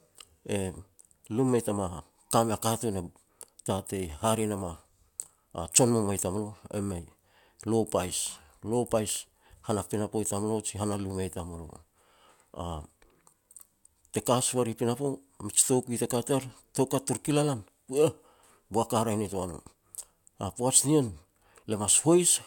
e lo mei tama ka mea katun e tatei hare nam a jon momoa tamulo, e mei. Lo pais, lo pais han a pinapo i tamulo, je han a luma i tamulo. Te ka si ua ri pinapo mij toukui te kaj er, toukat turu kilalan, puh!, boak haraeh nitoa no. A poaj nien, le mas hois